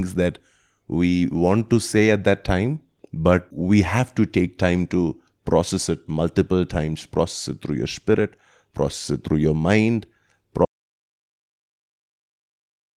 that we want to say at that time, but we have to take time to process it multiple times, process it through your spirit, process it through your mind, process